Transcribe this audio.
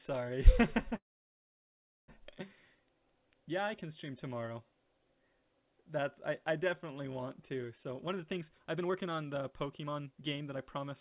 sorry. yeah, I can stream tomorrow that's I, I definitely want to. So one of the things I've been working on the Pokemon game that I promised